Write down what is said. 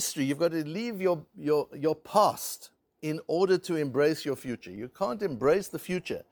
history, you've got to leave your, your, your past in order to embrace your future. You can't embrace the future.